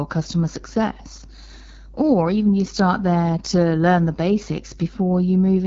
customer success, or even you start there to learn the basics before you move